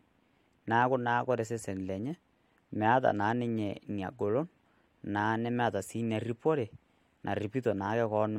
neeku naa ore seseni lenye, meeta naa ninye ina golon naa nemeeta ina ripore, naripita naake keon